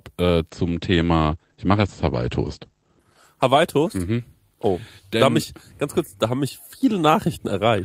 äh, zum Thema, ich mache jetzt Hawaii-Toast. Hawaii-Toast? Mhm. Oh, Denn, da haben mich, ganz kurz, da haben mich viele Nachrichten erreicht.